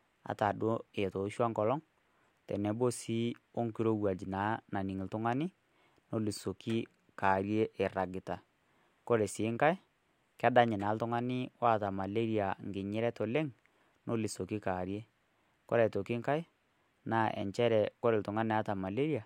ata duo etooshuo enkolong tenebo naa wenkirowuaj naning oltung'ani nelusoki kaarie eiragita kore sii nkae kedany oltung'ani oota malaria nkinyiret oleng nelisoli kewarie kore nkae ore oltung'ani oota malaria